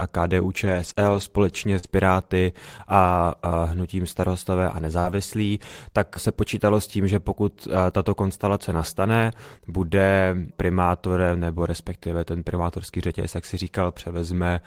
a KDU ČSL společně s Piráty a, a hnutím starostové a nezávislí, tak se počítalo s tím, že pokud eh, tato konstelace nastane, bude primátorem nebo respektive ten primátorský řetěz, jak si říkal, převezme